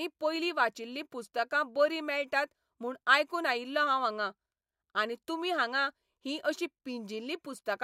पयलीं वाचिल्लीं पुस्तकां बरीं मेळटात म्हूण आयकून आयिल्लों हांव हांगां. आनी तुमी हांगां हीं अशीं पिंजिल्लीं पुस्तकां